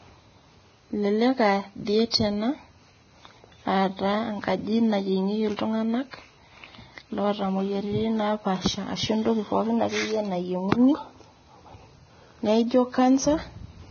elelek aa theater ena enkaji nayiiengieki ltunganak lotamoyiaritin baapasha ashu entoki akeyie nayieunguni